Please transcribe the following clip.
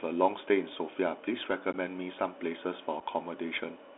a long stay in Sofia please recommend me some places for accommodation